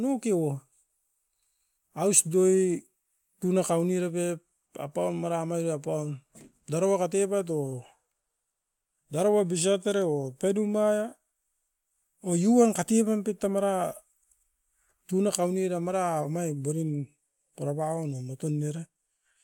tapunakio, aus doi tunakau nira pep apaum mara mairi apaun dorouaka teipat o. Diaroua busiat era o opaidum ai, o iuen katibam pep ta mara tuna kauni era mara omain bonin purapa ouni moton era.